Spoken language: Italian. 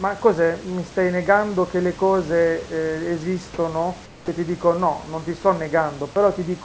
ma cos'è? Mi stai negando che le cose eh, esistono? Io ti dico no, non ti sto negando, però ti